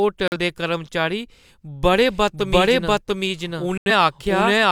Hotel दे कर्मचारी बड़े बदतमीज न। उʼन्नै आखेआ